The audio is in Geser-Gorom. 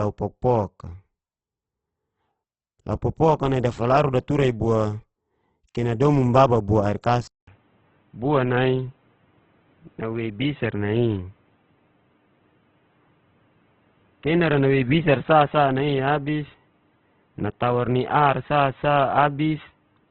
lau pokpok'a, lau pokpoka nai dafalaru datura'i bo kena domum baba bo airkasar bua nai nawei bisar nai, kena nawei bisar sa sa nai'i abis natawar ni ar sa sa abis